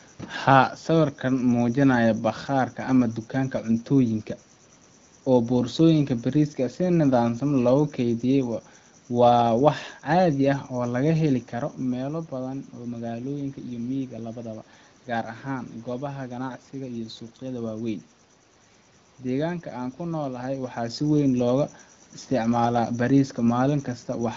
Haa, sawirkan muujinaya bakhaar ama dukaanka cuntooyinka oo boorsooyinka bariiska si nidaamsan loogu kaydiyay, waa wax caadi ah oo laga heli karo meelo badan oo magaalooyinka iyo miyiga labadaba, gaar ahaan goobaha ganacsiga iyo suuqyada waaweyn. Deegaanka aan ku noolahay, waxaa si weyn looga isticmaalaa bariiska maalin kasta,